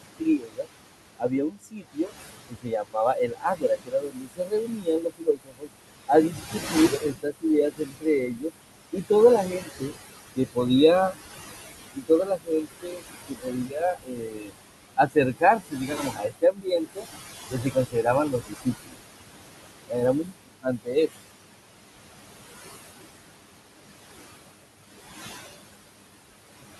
griegas había un sitio que se llamaba el Ágora, que era donde se reunían los filósofos a discutir estas ideas entre ellos y toda la gente que podía y toda la gente que podía eh, acercarse, digamos, a este ambiente, pues se consideraban los discípulos. Era muy importante esto,